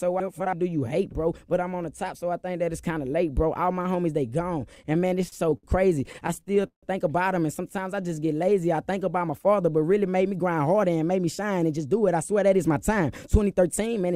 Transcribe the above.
so what the do you hate, bro? But I'm on the top, so I think that it's kinda late, bro. All my homies, they gone. And man, it's so crazy. I still think about them, and sometimes I just get lazy. I think about my father, but really made me grow grind harder and made me shine and just do it. I swear that is my time. 2013, man,